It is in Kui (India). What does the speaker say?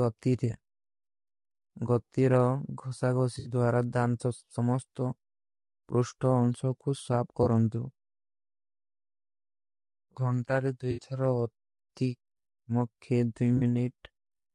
କରୀବା ପଣି ଏକା